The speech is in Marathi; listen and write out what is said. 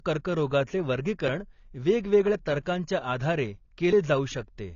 कर्करोगाचे वर्गीकरण वेगवेगळ्या तर्कांच्या आधारे केले जाऊ शकते.